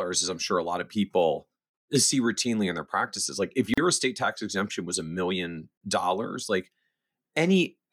is i'm sure a lot of people see routinely in their practices like if your estate tax exemption was a million dollars like any